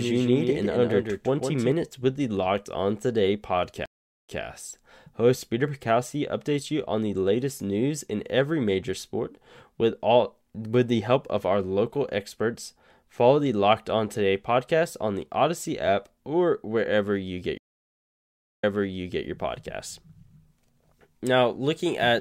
news you need in under 20 minutes with the Locked On Today podcast. Host Peter Bukowski updates you on the latest news in every major sport with all with the help of our local experts. Follow the Locked On Today podcast on the Odyssey app or wherever you get your podcasts. Now, looking at